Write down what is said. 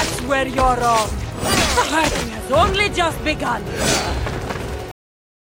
that's where you're wrong. The hurting has only just begun.